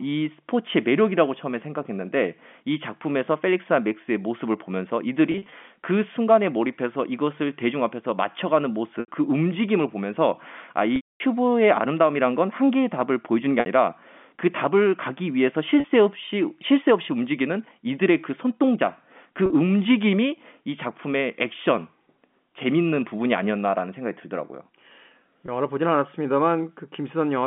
이 스포츠의 매력이라고 처음에 생각했는데 이 작품에서 펠릭스와 맥스의 모습을 보면서 이들이 그 순간에 몰입해서 이것을 대중 앞에서 맞춰가는 모습, 그 움직임을 보면서 아, 이 큐브의 아름다움이란 건 한 개의 답을 보여주는 게 아니라 그 답을 가기 위해서 실세 없이 실세 없이 움직이는 이들의 그 손동작, 그 움직임이 이 작품의 액션, 재밌는 부분이 아니었나라는 생각이 들더라고요. 영화를 보지는 않았습니다만 그 김시선 영화